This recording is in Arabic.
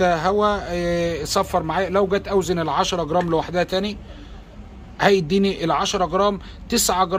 هوا إيه صفر معايا لو جت اوزن ال 10 جرام لوحدها تاني هيديني ال 10 جرام 9